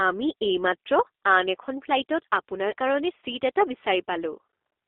আমি এইমাত্ৰ আন এখন ফ্লাইটত আপোনাৰ কাৰণে ছীট এটা বিচাৰি পালোঁ